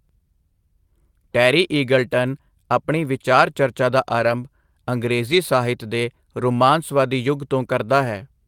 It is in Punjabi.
ਟੈਰੀ ਈਗਲਟਨ ਆਪਣੀ ਵਿਚਾਰ ਚਰਚਾ ਦਾ ਆਰੰਭ ਅੰਗਰੇਜ਼ੀ ਸਾਹਿਤ ਦੇ ਰੁਮਾਂਸਵਾਦੀ ਯੁੁਗ ਤੋਂ ਕਰਦਾ ਹੈ।